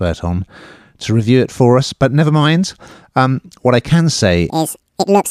on, to review it for us, but never mind. Um, what I can say is it looks